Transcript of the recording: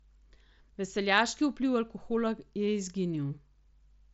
Veseljaški vpliv alkohola je izginil.